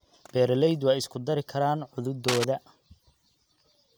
Beeraleydu way isku dari karaan cududooda.